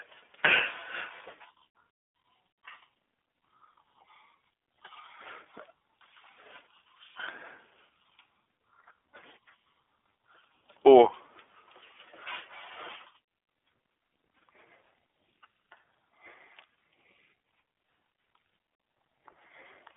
Oh,